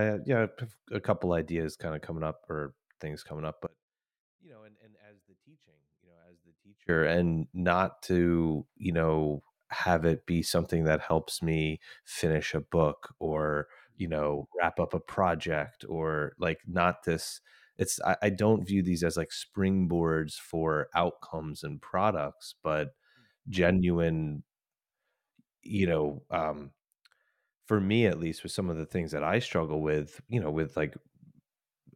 yeah a couple ideas kind of coming up or things coming up but teacher and not to you know have it be something that helps me finish a book or you know wrap up a project or like not this it's I, I don't view these as like springboards for outcomes and products, but genuine, you know, um, for me at least, with some of the things that I struggle with, you know, with like